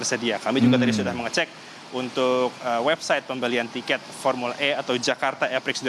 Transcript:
tersedia. Kami juga hmm. tadi sudah mengecek untuk uh, website pembelian tiket Formula E atau Jakarta Aprix